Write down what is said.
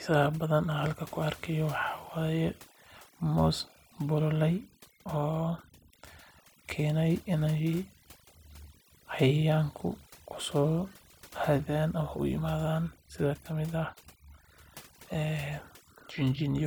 xiisaha leh oo aan halkan ku arki haayo waxaa waye moos bolole oo keenay inay cayayaanka kusoo hadaan ama u imaadan sida kamid ah jinjiniyowga.